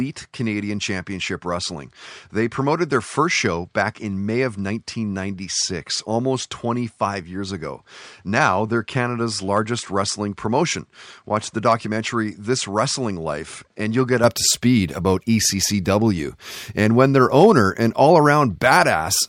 Elite Canadian Championship Wrestling. They promoted their first show back in May of 1996, almost 25 years ago. Now they're Canada's largest wrestling promotion. Watch the documentary This Wrestling Life, and you'll get up to speed about ECCW. And when their owner and all around badass,